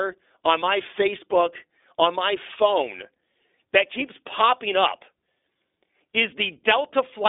on my Facebook, on my phone that keeps popping up is the Delta flight